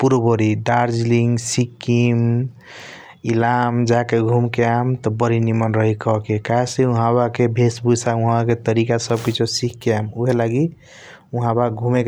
पूर्व ओरई दार्जिलिंग, सिकीम, इलाम, जाके घूम के आम त बारी निमन रही कहक । कहे स उहब के वेस भूसा उहब के तरीका सब किसियों सिख के आम ऊहएलगी उहबा घूमे के